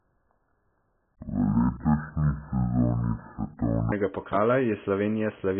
V letošnji sezoni svetovnega pokala je Slovenija